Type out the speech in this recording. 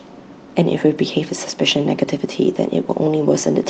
and if we behave with suspicion and negativity then IT will only worsen the